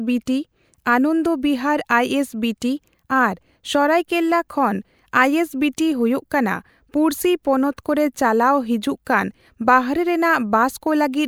B T, Anand Vihar, I S B T, ᱟᱨ ᱥᱟᱨᱟᱭ ᱠᱟᱞᱮ ᱠᱷᱟᱱ ᱟᱭ ᱮᱥ ᱵᱤ ᱴᱤ ᱦᱩᱭᱩᱜ ᱠᱟᱱᱟ ᱯᱩᱲᱥᱤ ᱯᱚᱱᱚᱛ ᱠᱚᱨᱮ ᱪᱟᱞᱟᱣ ᱦᱩᱡᱩᱜ ᱠᱟᱱ ᱵᱟᱦᱨᱮ ᱨᱮᱱᱟᱜ ᱵᱟᱥᱠᱚ ᱞᱟᱹᱜᱤᱫ